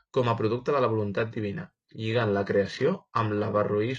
com a producte de la voluntat divina, lligant la Creació amb l'averroisme.